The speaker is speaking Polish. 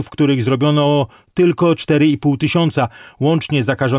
których zrobiono tylko 4,5 tysiąca. Łącznie zakażonych